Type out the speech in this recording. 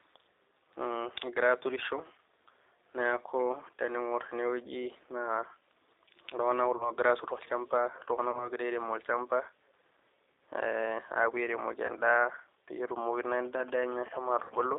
egira airemisho neeku tening'or enewueji iltung'anak kulo oogira atur olchamba oogira airem olchamba ee apuo airemoki endaa netumoki naaa enda daa enye ashomo atubulu